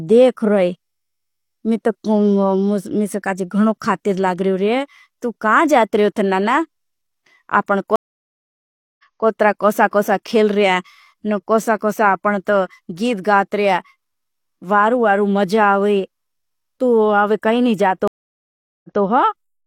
रहे हैं नना आपन कोटरा कोसा कोसा खेल रहे हैं न कोसा कोसा आपन तो। गीद गात रहे हैं वारु वारु मज़ा आवे तु आवे कहनी जात रहे हो।